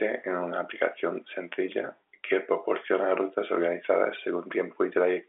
en una aplicación sencilla que proporciona rutas organizadas según tiempo y trayecto.